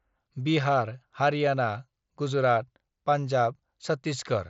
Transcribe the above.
"Bihar, Haryana, Gujarat, Punjab, Chhattisgarh".